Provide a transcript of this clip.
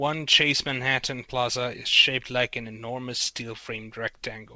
One Chase Manhattan Plaza is shaped like "an enormous steel-framed rectangle".